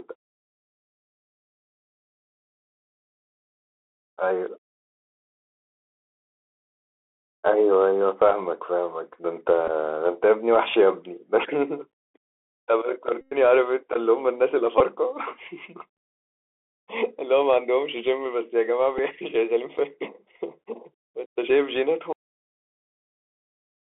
انت ايوه ايوه ايوه فاهمك فاهمك ده انت ده انت يا ابني وحش يا ابني ده انت فكرتني عارف انت اللي هم الناس الافارقه اللي هم ما عندهمش جيم بس يا جماعه بي- شغالين في انت شايف جيناتهم